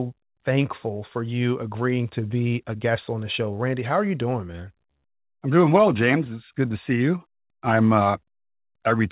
thankful for you agreeing to be a guest on the show. Randy, how are you doing, man? I'm doing well, James. It's good to see you. I'm uh I